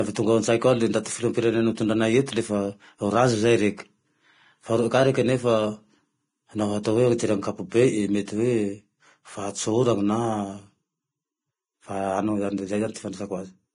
avy tonga antsaiko ao le ndaty filohampirenena mitondra anay eto le fa courage zay reke, faharoa ka reke nefa naho hatao hoe idirany amy ankampobey mety hoe fahatsorany na fa nao zay zane ty fandraisako aze.